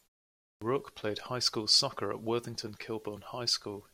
O'Rourke played high school soccer at Worthington Kilbourne High School